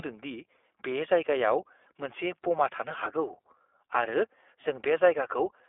बुंदों दि बे जायगायाव मोनसे ब'मा थानो हागौ आरो जों बे जायगाखौ